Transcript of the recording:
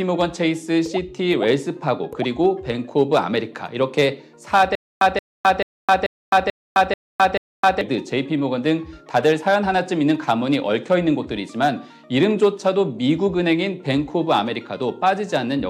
JP모건 체이스, 시티, 웰스 파고, 그리고 뱅크 오브 아메리카 이렇게 4대 로스차일드, JP모건 등 다들 사연 하나쯤 있는 가문이 얽혀 있는 곳들이지만 이름조차도 미국 은행인 뱅크 오브 아메리카도 빠지지 않는